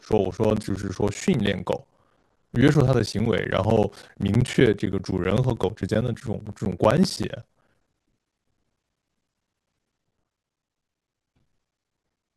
说我说就是说训练狗。约束它的行为，然后明确这个主人和狗之间的这种这种关系。